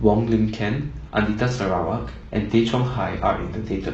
Wong Lin Ken Anita Sarawak and Tay Chong Hai are in the database